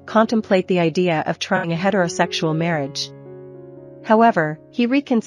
contemplate the idea of trying a heterosexual marriage. However, he reconsiders